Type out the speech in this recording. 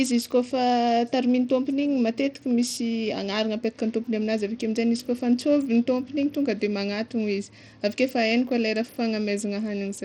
izy izy kôfa tarimin'ny tômpny igny matetiky misy agnarana apetakan'ny tômpony aminazy aveke aminjegny izy koa fa antsôvin'ny tômpony igny de magnatono izy, aveke fa hainy koa lera fagnamezana hagnin'i